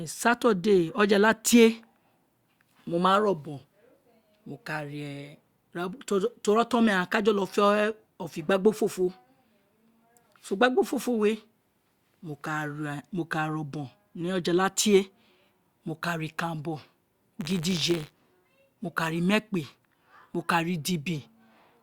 saturday eyijala tie mo ma re obon maka ri teri otan ghan, aka jolo fe ofo igbagba ofofo, so igbagba ofofo we mo ka re obon ni ejijala tie mo kara ikan ranbo, mo kara imekpe, mo ka ra idibi,